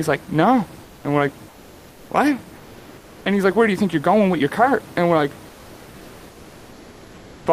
he's like, no. And we're like, what? And he's like, where do you think you're going with your cart? And we're like,